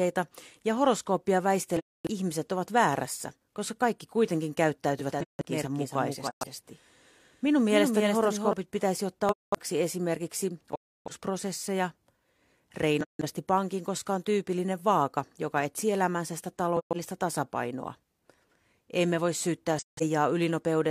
ja horoskooppia väistelevät ihmiset ovat väärässä, koska kaikki kuitenkin käyttäytyvät merkkiinsä mukaisesti. Minun mielestäni horoskoopit pitäisi ottaa osaksi esimerkiksi oikeusprosesseja. Reino ryösti pankin, koska on tyypillinen vaaka, joka etsii elämänsä sitä taloudellista tasapainoa – emme voi syyttää Seijaa ylinopeudesta.